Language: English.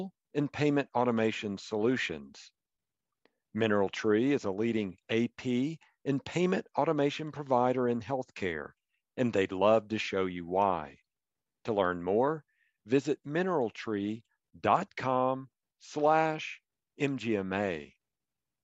and payment automation solutions. MineralTree is a leading AP and payment automation provider in healthcare, and they'd love to show you why. To learn more, visit mineraltree.com slash MGMA.